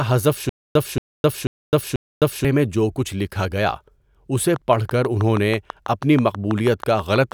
حذف میں جو کچھ لکھا گیا اسے پڑھ کر انہوں نے اپنی مقبولیت کا غلط